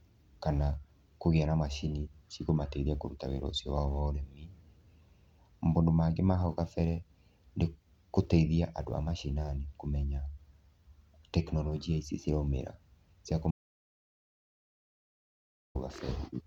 kana kũgĩa na macini cikũmateithia kũruta wĩra ũcio wao wa ũrĩmi, maũndũ mangĩ ma hau kabere nĩ gũteithia andũ a macinani kũmenya tekinoronjia ici ciraumĩra, cia gabere.